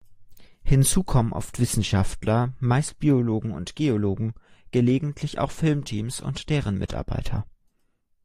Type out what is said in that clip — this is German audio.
Hinzu kommen oft Wissenschaftler, meist Biologen und Geologen, gelegentlich auch Filmteams und deren Mitarbeiter.